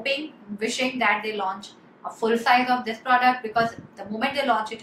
hoping wishing that they launch a full size of this product because the moment they launch it